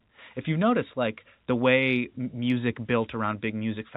If you notice, like the way music built around big music